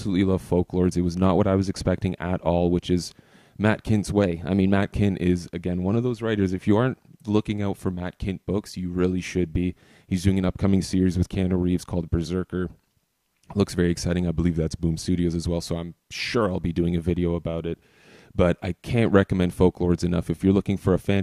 absolutely love Folklords. It was not what I was expecting at all, which is Matt Kindt's way. I mean, Matt Kindt is, again, one of those writers. If you aren't looking out for Matt Kindt books, you really should be. He's doing an upcoming series with Keanu Reeves called BRZRKR. Looks very exciting. I believe that's Boom Studios as well, so I'm sure I'll be doing a video about it. But I can't recommend Folklords enough. If you're looking for a